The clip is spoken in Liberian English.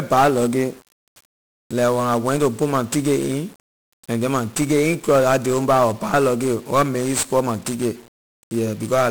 bad lucky like when I when to put my ticket in and then my ticket ain’t cross la day own pah I was bad lucky where man u spoil my ticket yeah because I